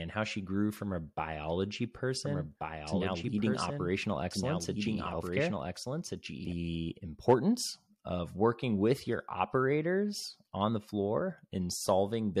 how she grew from a biology person to now leading operational excellence at GE Healthcare, the importance of working with your operators on the floor in solving